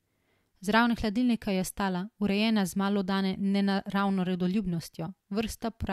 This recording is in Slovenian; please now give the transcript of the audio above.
Zraven hladilnika je stala, urejena z malodane nenaravno redoljubnostjo, vrsta